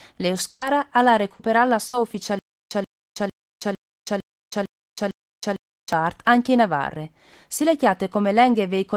l'Euskara ha recuperato la sua ufficialità parte, anche in Navarre silecchiate come lenghe